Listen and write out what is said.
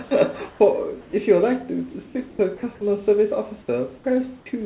for if you would like to to speak to a customer service officer press